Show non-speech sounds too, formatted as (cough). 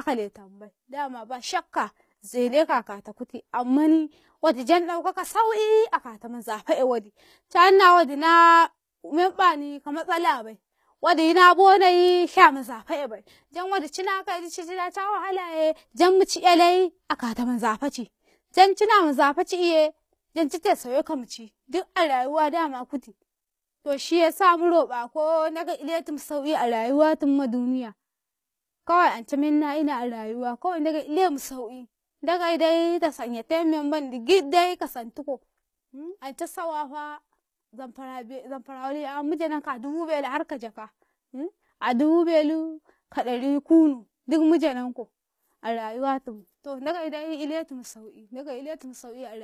kale tamibai dama ba shakka nzeneka a katau kuti ammani wodi jan ɗauka ka sau'i a kata man zafale wodi canna wodi na bonai shamanzafale bai jan wodi cinakai cida ca wahalaye jam muci 'yalai akata manzafaci, jan cina manzafaci iye janci tisawe ka muci duk a rayuwa dama kuti, to ini zabkau mu roƃako ndagai iletum sau'i a rayuwatum maduniya, kawa ance menna ina rayuwa kawai ndage iletum sau'i ndagei dai ta sanya temu memmandi giɗ dai ka santuko (hesitation) anca sawafa zamfara bel, zamfara waɗi'an mu janka a dubu belu harka jaka (hesitation) a dubu belu ka ɗari kunu duk mu jananko a rayuwatum to ndagai da iletum sau'i, ndagai iletum sau'i a